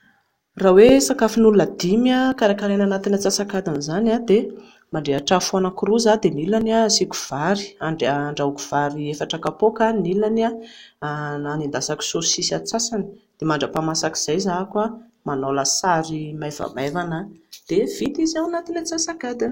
Raha hoe sakafon'olona dimy karakaraina anatin'ny atsasakadiny izany dia mandrehitra afo anankiroa izaho dia ny ilany asiako vary andrahoako vary efatra kapoaka, ny ilany anendasako saosisy atsasany dia mandrapaha-masak'izay aho manao lasary maivamaivana dia vita izy ao anatin'ny atsasakadiny